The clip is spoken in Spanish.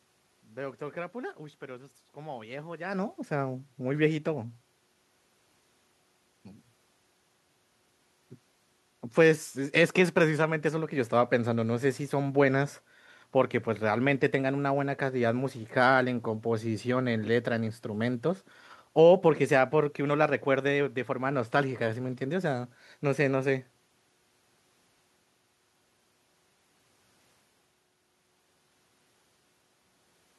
¿de Doctor Crápula? Uy, pero eso es como viejo ya, ¿no? O sea, muy viejito. Pues es es que es precisamente eso lo que yo estaba pensando. No sé si son buenas porque pues realmente tengan una buena calidad musical, en composición, en letra, en instrumentos, o porque sea porque uno la recuerde de forma nostálgica, ¿sí me entiendes? O sea, no sé, no sé.